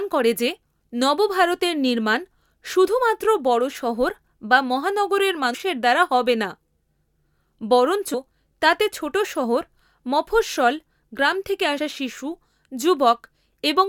করে যে নবভারতের নির্মাণ শুধুমাত্র বড় শহর বা মহানগরের মানুষের দ্বারা হবে না, বরঞ্চ তাতে ছোটশহর, মফস্বল, গ্রাম থেকে আসা শিশু, যুবক